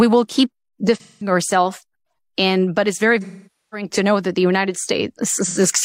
will keep defending ourselves. And but it's very to know that the United States, excuse